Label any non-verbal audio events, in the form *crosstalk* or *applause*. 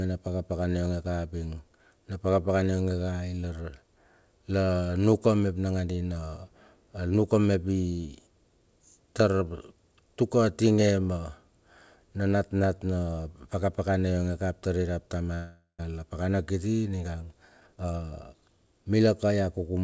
na pakapakana ping na pakapakana ongeka ilar la nuka mep nangandi na anuk mep e tar tuka tinge ma na natnat na pakapakana yonge ka tar irap tamal, a pakana kiti ninga *hesitation* mila ya